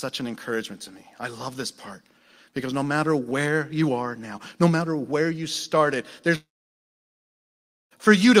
such an encouragement to me. I love this part because no matter where you are now, no matter where you started, there's for you to